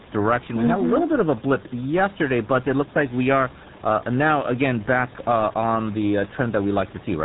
direction. We mm-hmm. had a mm-hmm. little bit of a blip yesterday, but it looks like we are uh, now again back uh, on the uh, trend that we like to see,